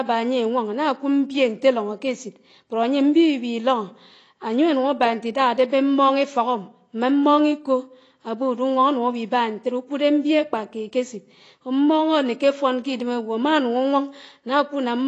tábá ányé áñwóñ ánàkúd mbié ñté lóñó ké ésit, bót ányém mbié ibi lónó, ányém ánúñ ábá ntidáhá àdébé mmóñ éfikm mmé mmóñ íkó ábúdú wóñ ánúñ ábi bá ñtéré úkúdé mbié kpákéd k'esid. Mmóñ ánéké áfón k'idém ágwó ámánúñ áwóñ nákúd ná